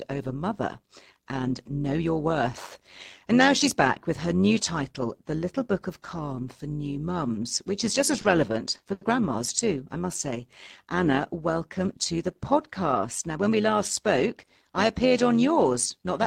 Over Mother and Know Your Worth. And now she's back with her new title, The Little Book of Calm for New Mums, which is just as relevant for grandmas too, I must say. Anna, welcome to the podcast. Now, when we last spoke, I appeared on yours not that